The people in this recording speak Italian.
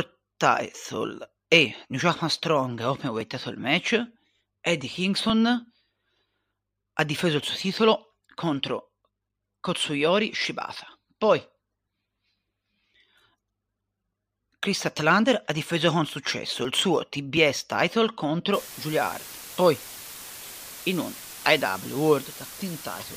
Title e New Japan Strong Open Weight Title Match, Eddie Kingston ha difeso il suo titolo contro Kotsuyori Shibata. Poi Chris Atlander ha difeso con successo il suo TBS title contro Julia Hart. Poi in un IW World Tag Team Title